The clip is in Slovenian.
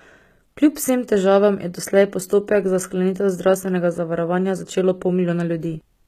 Kljub vsem težavam je doslej postopek za sklenitev zdravstvenega zavarovanja začelo pol milijona ljudi.